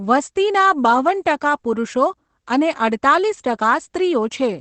વસ્તીના બાવન ટકા પુરુષો અને અડતાલીસ ટકા સ્ત્રીઓ છે.